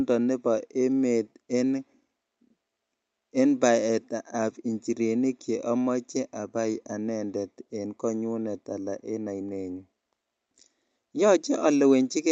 nebo emet en baetab njirenik cheomoe abai anendet en konyunet alaa en oinenyun, yoche olewenchike